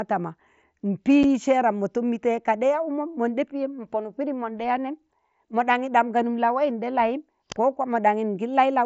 tamatama, n'pi seeram ma tom mi teije kan ɗe yaa ukmom mom piyem n'ponuk pidim mon ɗa yaa nem mo ɗanyi ɗam ga num lawai nda layim ko kuwa moɗanye ngi lai